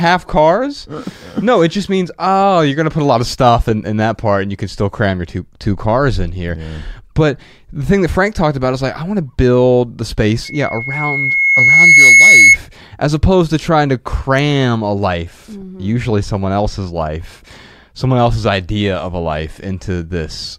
half cars? No, it just means oh, you're gonna put a lot of stuff in, in that part, and you can still cram your two two cars in here. Yeah. But the thing that Frank talked about is like I want to build the space, yeah, around around your life as opposed to trying to cram a life, mm-hmm. usually someone else's life, someone else's idea of a life into this